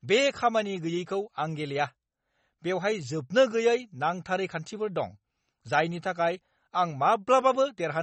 बे खामानि गैयैखौ आं गेलेया। बेवहाय जोबनो गैयै नांथारै खान्थिफोर दं जायनि थाखाय आं माब्लाबाबो देरहानो